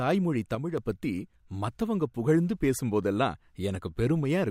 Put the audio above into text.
தாய் மொழி தமிழப் பத்தி மத்தவங்க புகழ்ந்து பேசும்போதெல்லாம் எனக்கு பெருமையா